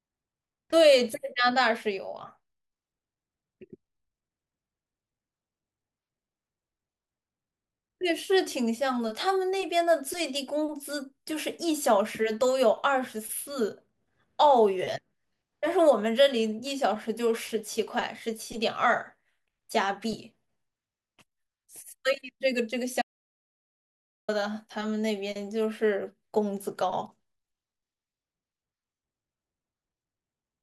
对，在加拿大是有啊，对，是挺像的。他们那边的最低工资就是一小时都有二十四澳元。但是我们这里一小时就十七块，十七点二加币，所以这个这个相的。他们那边就是工资高，